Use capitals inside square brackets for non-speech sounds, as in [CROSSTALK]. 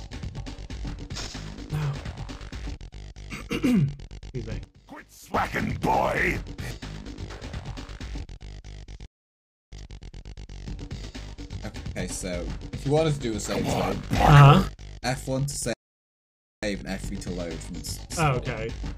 no. [CLEARS THROAT] Quit slacking, boy. Okay, so if you wanted to do a save state, uh-huh. F1 to save and F3 to load from store. Oh, okay.